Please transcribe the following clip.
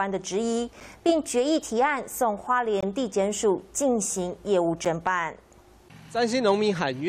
关的质疑，并决议提案送花莲地检署进行业务侦办。三星农民喊